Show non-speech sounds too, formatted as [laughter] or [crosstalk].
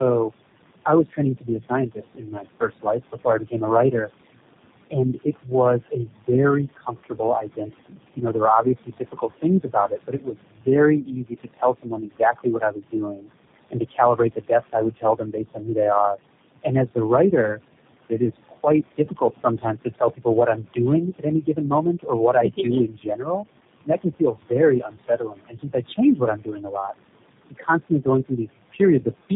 I was training to be a scientist in my first life before I became a writer. And it was a very comfortable identity. You know, there were obviously difficult things about it, but it was very easy to tell someone exactly what I was doing and to calibrate the depth I would tell them based on who they are. And as a writer, it is quite difficult sometimes to tell people what I'm doing at any given moment or what I [laughs] do yeah. in general. And that can feel very unsettling. And since I change what I'm doing a lot, I'm constantly going through these periods of feeling